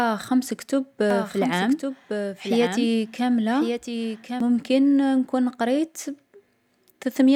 خمس كتب في العام. حياتي كاملة، ممكن نكون قريت ثلثمية